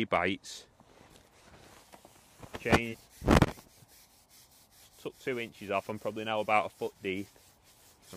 bites. Changed. Took two inches off. I'm probably now about a foot deep.